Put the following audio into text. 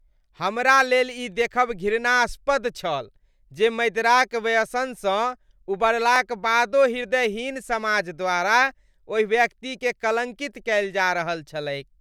हमरा लेल ई देखब घृणास्पद छल जे मदिराक व्यसनसँ उबरलाक बादो हृदयहीन समाज द्वारा ओहि व्यक्तिकेँ कलङ्कित कएल जा रहल छलैक।